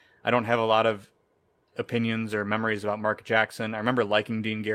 I don't have a lot of opinions or memories about Marc Jackson. I remember liking Dean